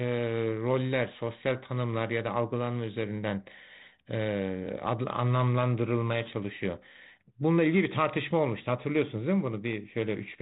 e, roller, sosyal tanımlar ya da algılanma üzerinden e, adl- anlamlandırılmaya çalışıyor. Bununla ilgili bir tartışma olmuştu. Hatırlıyorsunuz değil mi bunu? Bir şöyle üç